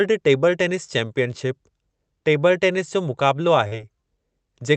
table tennis championship table tennis जो मुक़ाबलो आहे